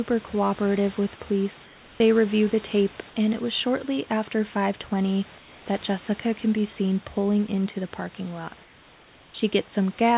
cooperative with police, they review the tape, and it was shortly after 5:20 that Jessica can be seen pulling into the parking lot. She gets some